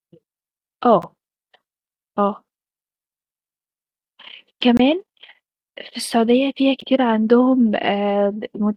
آه، آه، كمان في السعودية فيها كتير عندهم آه،